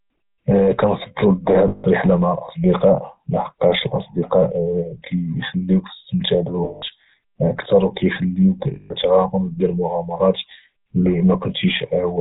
افضل الذهاب في رحله مع الاصدقاء لحقاش رحله مع الاصدقاء كيخليوك تستمتع بالوقت اوكي خليوك تغامر وتدير مغامرات اللي ما كنتيش عوال